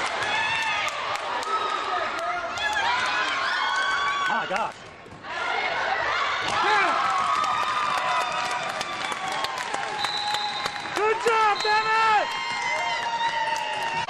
My God.